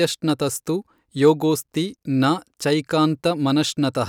ನಾತ್ಯಶ್ನತಸ್ತು ಯೋಗೋಽಸ್ತಿ ನ ಚೈಕಾನ್ತಮನಶ್ನತಃ।